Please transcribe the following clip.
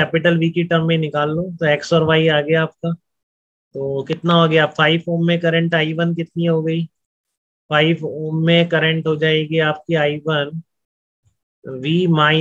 capital V की term में निकाल लो तो एक्स और वाई आ गया आपका तो कितना हो गया फाइव ओम में करंट आई वन कितनी हो गई फाइव ओम में करंट हो जाएगी आपकी आई वन वी